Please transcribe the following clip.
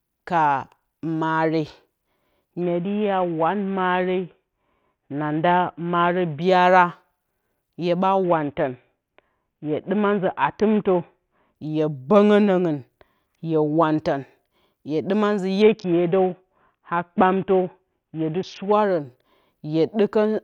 ka mare myedɨ iya wan mare nanda marǝ biyara hyeɓa wantǝn hye ɗima nzǝ atɨmtǝ hye bǝngǝ nǝngɨn ye wantǝn hye ɗima nzǝ yekiye dǝw a kpamtǝ ya dɨ suwarǝn hyeɗikǝn